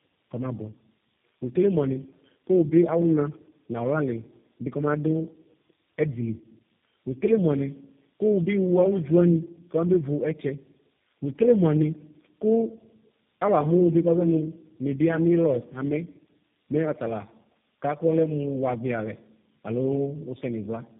koma bue; wuekele muani kuubi awuna nawulani bi kɔmadu ɛdili; wuekele muani kuubi wu awuevi wani kamabe vo ɛtsɛ; wekele muani ku aluamuubib komaʒonu mibi amilɔ amɛ; mɛ ɔtalaka kuale mu wuaviyalɛ eloo wusɛ nivla.